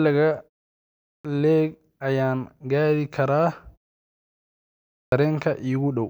le'eg ayaan gaari karaa tareenka iigu dhow?